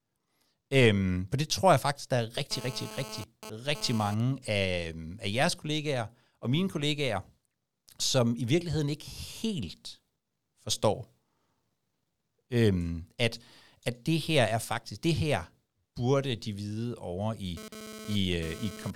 Øhm, for det tror jeg faktisk, der er rigtig, rigtig, rigtig, rigtig mange af, af jeres kollegaer og mine kollegaer, som i virkeligheden ikke helt forstår, øhm, at at det her er faktisk, det her burde de vide over i, i, øh, i